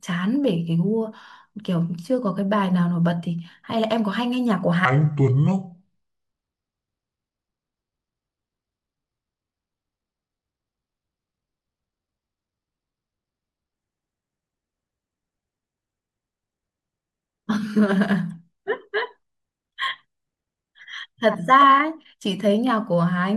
chán về cái gu kiểu chưa có cái bài nào nổi bật thì hay là em có hay nghe nhạc của Hà Anh Tuấn không? Thật ra ấy, chị thấy nhạc của Hà Anh